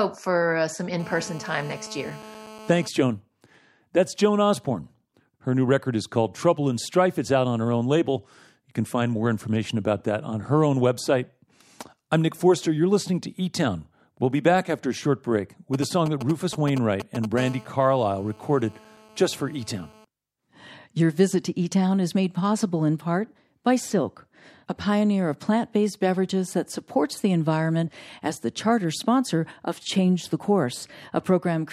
hope for uh, some in-person time next year. Thanks, Joan. That's Joan Osborne. Her new record is called Trouble and Strife. It's out on her own label. You can find more information about that on her own website, I'm Nick Forster. You're listening to E Town. We'll be back after a short break with a song that Rufus Wainwright and Brandi Carlile recorded just for E Town. Your visit to E Town is made possible in part by Silk, a pioneer of plant based beverages that supports the environment as the charter sponsor of Change the Course, a program